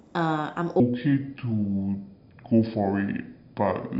I'm okay to go for it but